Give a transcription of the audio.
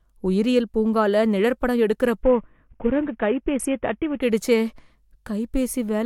உயிரியல் பூங்கால நிழற்படம் எடுக்கறப்போ, குரங்கு கைபேசியை தட்டிவிட்டுடுச்சே... கைபேசி வேலை